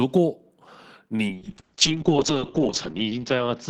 不过你经过这个过程，你已经在那个制